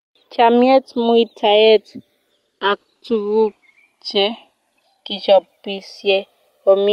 Chamiet, muitaet aktukuk che kichopisie komie